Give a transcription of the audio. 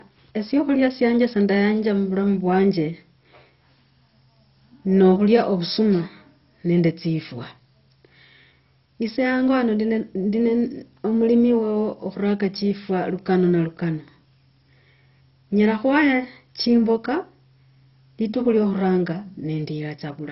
esyakhula syanje syandayanja muvulamu vwanje nokhulia ovusuma nende tsufwa, ise hango hano ndi nende omulimi wo, wokhuraka chifwa lukano na lukano, nyela khwaya chimboka, litukhu lyo khuranga ne ndira tsa